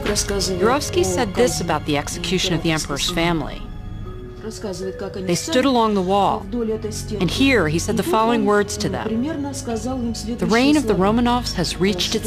Yurovsky said this about the execution of the emperor's family. They stood along the wall, and here he said the following words to them. The reign of the Romanovs has э, reached its